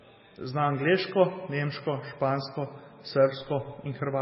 Zna angleško, nemško, špansko, srbsko in